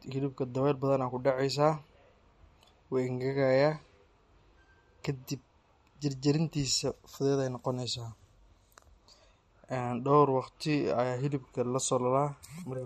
hilibka dawel bathan aa kudaceysaah uu engagayah kadib jarjarintisa fuded ay noqoneysaah. Een dowr waqti ayaa hilibka lasololah , marka